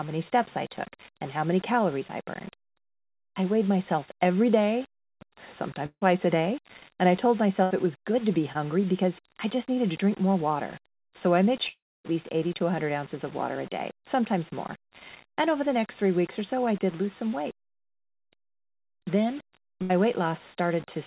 many steps I took and how many calories I burned. I weighed myself every day, sometimes twice a day, and I told myself it was good to be hungry because I just needed to drink more water. So I made sure least 80 to 100 ounces of water a day, sometimes more. And over the next three weeks or so, I did lose some weight. Then my weight loss started to